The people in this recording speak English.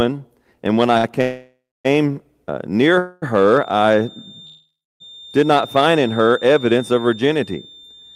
and when I came uh, near her, I did not find in her evidence of virginity. Then the father of the